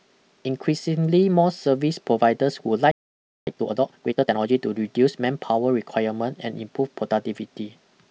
increasingly more service providers would like to adopt greater technology to reduce manpower requirement and improve productivity